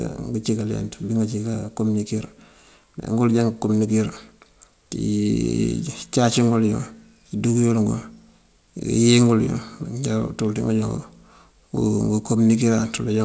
bí ngancí kalenţ, bí ngancí kankominikir. Má ngul já ngëënkominikir, ţí incáac ngëlëyun, indúung ngëlëyun ţul ţí nganjoon ngëënkominikiran ţul